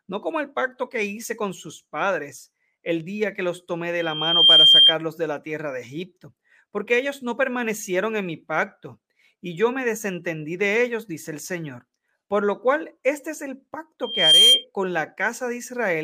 no como el pacto que hice con sus padres el día que los tomé de la mano para sacarlos de la tierra de Egipto, porque ellos no permanecieron en mi pacto, y yo me desentendí de ellos, dice el Señor. Por lo cual, este es el pacto que haré con la casa de Israel